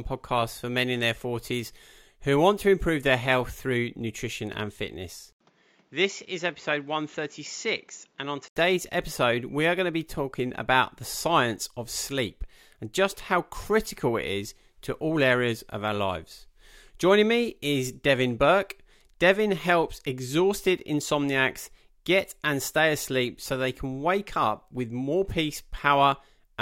podcast for men in their 40s who want to improve their health through nutrition and fitness. This is episode 136, and on today's episode, we are going to be talking about the science of sleep and just how critical it is to all areas of our lives. Joining me is Devin Burke. Devin helps exhausted insomniacs get and stay asleep so they can wake up with more peace, power,